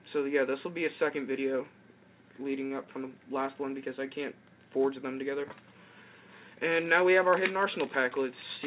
So yeah, this will be a second video leading up from the last one because I can't forge them together. And now we have our Hidden Arsenal pack. Let's see